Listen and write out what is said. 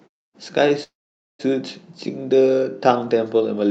Sky Suites Qing De Tang Temple and Malay